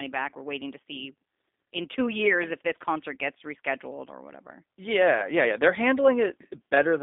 back. We're waiting to see in two years if this concert gets rescheduled or whatever. Yeah, yeah, yeah. They're handling it better